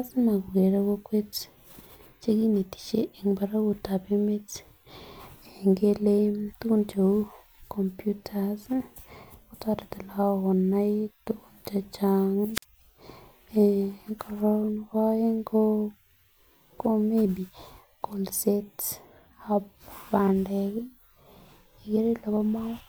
Lasima kokere kokwet che kinetisie eng paragutab emet. Ngele tugun cheu komputas kotoret lagok konai tuguk che chang. Korok nebo aeng ko mi biik kolsetab bandek, igere ile bo